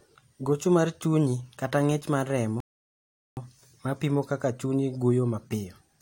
gocho mar chunyi, kata ng'ich mar remo, ma pimo kaka chunyi guyo mapio